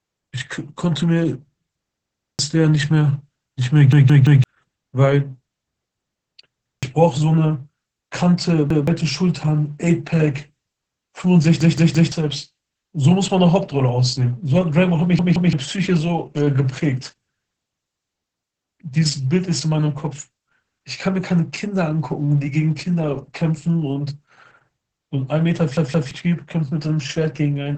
ich k- konnte mir Demon Slayer nicht mehr, nicht mehr geben, weil ich brauche so eine Kante, breite Schultern, 8-Pack, 65er Bizeps. So muss man eine Hauptrolle aussehen. So hat Dragon Ball hat mich, hat meine Psyche so äh, geprägt. Dieses Bild ist in meinem Kopf. Ich kann mir keine Kinder angucken, die gegen Kinder kämpfen und so ein 1,40 Meter Typ kämpft mit einem Schwert gegen einen